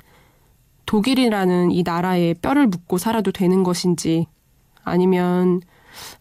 독일이라는 이 나라에 뼈를 묻고 살아도 되는 것인지 아니면